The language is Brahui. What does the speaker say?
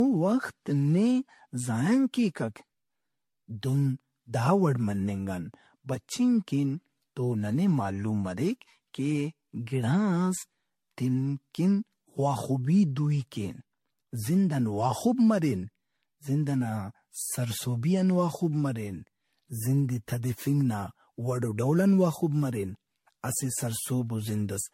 وخت نے ضائع ہم کیکک۔ دہن داوڑ مننگ آن بچنگ کن تو ننے معلوم مرے کہ گڑاس تین کن واخبی دُوئی کین۔ زند ان واخب مرین۔ زند ئنا سرسہبی آن واخب مرین۔ زند ئے تدیفنگ نا ئنا وڑوڈول ن واخب مرین۔ اسہ سرسہبو زندئس